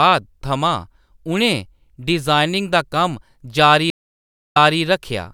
बाद थमां उʼनें डिजाइनिंग दा कम्म जारी रक्खेआ।